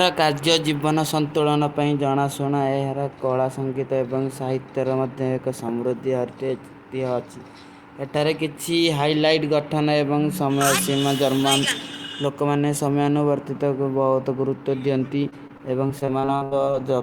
କାଜ୍ଯୋ ଜିଵନ ସନ୍ତୁଲନ ପାଇଣ ଜନା ସୁନା, ଇହରା କୌଡା ସଂଗୀତ ଏବଂ ଶାହିତ୍ତେର ମଦ୍ଦେଂ। ଏକ ସମ୍ରୁଦ୍ଧୀ ଅର୍ଥେଜ ଦିଯା ହାଁଚୀ। ଇତାରେ କିଛୀ ହାଈଲାଇଡ ଗଥନ ଏବଂ ସମଯାସୀମା ଜର୍ମାନ। ଲୋକ ମାନେ ସମଯାନ ଵର୍ଥିତା କୋ ବହୁତ ଉତ୍ତୋ ଦିଯାଂତୀ, ଏବଂ ସମଯାନ